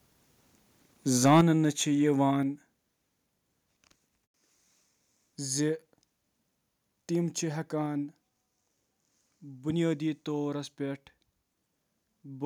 خٲطرٕ زاننہٕ چھِ یِوان یُس بنیٲدی طور پٲٹھۍ